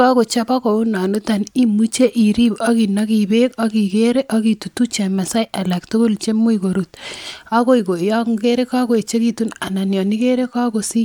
yekakochobok kou noniton imuche irib ak inogi beek ak ikere ak itutuu chemasai alak tugul cheimuch korut akoi yon ikere kakoechekitun anan yon ikere kakosich